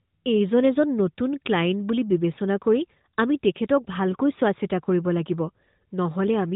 এইজন এজন নতুন ক্লায়েণ্ট বুলি বিবেচনা কৰি আমি তেখেতক ভালকৈ চোৱা চিতা কৰিব লাগিব নহ'লে আমি